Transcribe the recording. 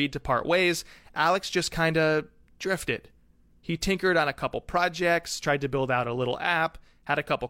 to part ways, Alex just kinda drifted. He tinkered on a couple projects, tried to build out a little app, had a couple